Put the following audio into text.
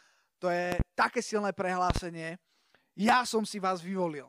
to je také silné prehlásenie. Ja som si vás vyvolil.